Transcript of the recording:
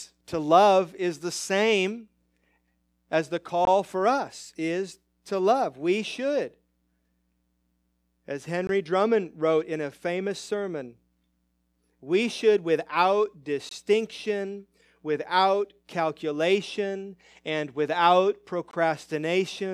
to love is the same as the call for us is to love. We should. As Henry Drummond wrote in a famous sermon, we should, without distinction, without calculation, and without procrastination,